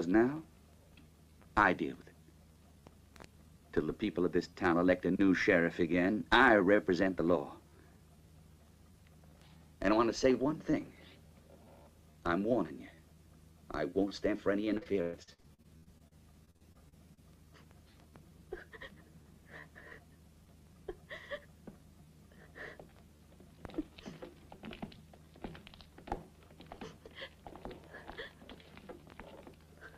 now, I deal with it. Till the people of this town elect a new sheriff again, I represent the law. And I want to say one thing. I'm warning you. I won't stand for any interference.